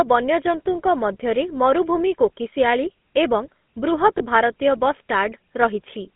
ବନ୍ୟଜନ୍ତୁଙ୍କ ମଧ୍ୟରେ ମରୁଭୂମି କୋକିଶିଆଳି ଏବଂ ବୃହତ୍ ଭାରତୀୟ ବଷ୍ଟାର୍ଡ଼ ରହିଛି ।